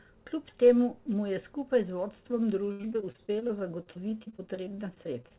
Kljub temu mu je skupaj z vodstvom družbe uspelo zagotoviti potrebna sredstva.